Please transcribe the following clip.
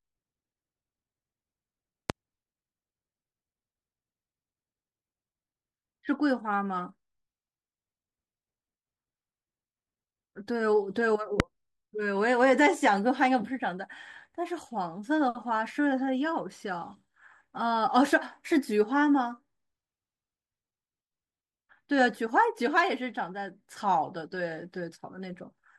是桂花吗？对，我对我我对我也我也在想，桂花应该不是长在，但是黄色的花是为了它的药效，呃，哦，是是菊花吗？对啊，菊花菊花也是长在草的，对对，草的那种，